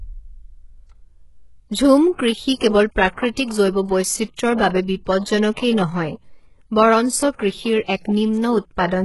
ঝুম কৃষি কেৱল প্ৰাকৃতিক জৈৱ বৈচিত্ৰ্যৰ বাবে বিপদজনকেই নহয় বৰঞ্চ কৃষিৰ এক নিম্ন উৎপাদনক্ষম